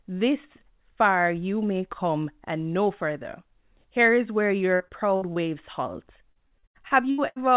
This far you may come and no further. Here is where your proud waves halt. Have you ever